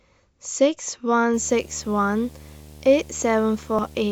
six one six one eight seven four eight